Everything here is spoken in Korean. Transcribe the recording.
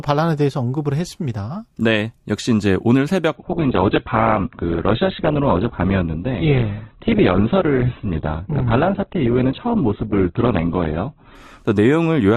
반란에 대해서 언급을 했습니다. 네, 역시 이제 오늘 새벽 혹은 이제 어젯밤 그 러시아 시간으로는 어젯밤이었는데 예. TV 연설을 했습니다. 그러니까 음. 반란 사태 이후에는 처음 모습을 드러낸 거예요. 내용을